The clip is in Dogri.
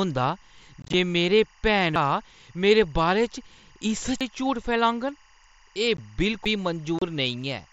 होंदा जे मेरे भैन-भ्रा मेरे बारे च इस चाल्ली झूठ फैलाङन। एह् बिल्कुल बी मंजूर नेईं ऐ।